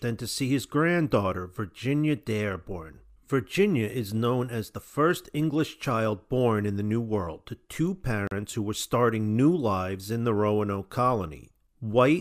and to see his granddaughter, Virginia Dare, born. Virginia is known as the first English child born in the New World to two parents who were starting new lives in the Roanoke colony. White